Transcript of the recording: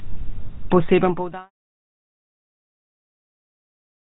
Poseben poudarek je na regijah Baltika in Balkana.